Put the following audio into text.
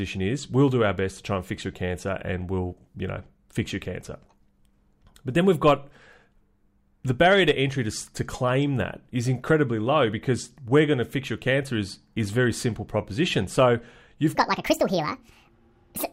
is we'll do our best to try and fix your cancer and we'll, you know, fix your cancer. But then we've got the barrier to entry to, to claim that is incredibly low because we're going to fix your cancer is is very simple proposition. So you've got like a crystal healer